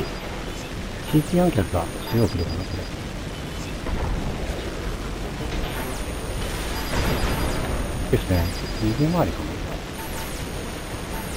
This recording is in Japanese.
機地域ャスが強く出るかなこれですね。右回りかも。